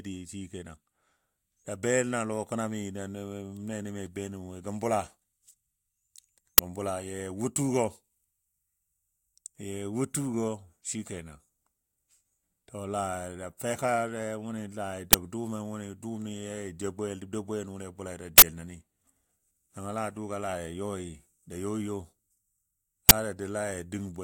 dɨ shikenan. Da be na lɔ kənami nenəmi be nən mə woi gən bʊla ya wɔ tugɔ ya wɔ tugɔ shikenən. To laa ya feka wʊni laa ya dəg dʊʊmɔ wʊni dʊʊ ni ya dou bwenʊle bʊlai ja jel nəni, nəngɔ laa dʊugɔ yɔi ja yɔ yo a da dou laa da dəng